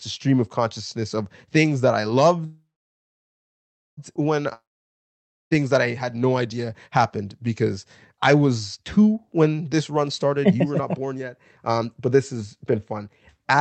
a stream of consciousness of things that I loved when I things that I had no idea happened because I was two when this run started. You were not born yet. Um, but this has been fun.